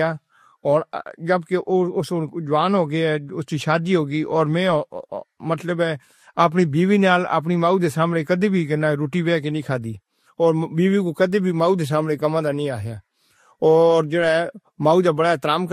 ِٹتی ڈنڈا کھیڑن اسسی۔ تے ا ِٹتی ڈنڈا کھیڑ کے، برحال او وی مطلب ہے کے دائرے دے کھیڑ دے سے اسساں، تے، کھیڑ کے واپس آ جللاں، شام ہو جلے، شام سی بعد اسسی روٹی کھاواں، روٹی کھان نے بعد اسسی سَے جللاں۔ سیواں تے فیر بس اسساں دی زندگی